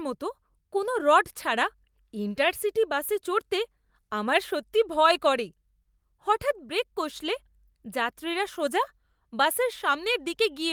মতো কোনও রড ছাড়া ইণ্টারসিটি বাসে চড়তে আমার সত্যিই ভয় করে। হঠাৎ ব্রেক কষলে যাত্রীরা সোজা বাসের সামনের দিকে গিয়ে